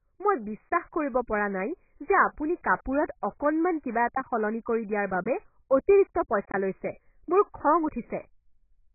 মই বিশ্বাস কৰিব পৰা নাই যে আপুনি কাপোৰত অকণমান কিবা এটা সলনি কৰি দিয়াৰ বাবে অতিৰিক্ত পইচা লৈছে। মোৰ খং উঠিছে।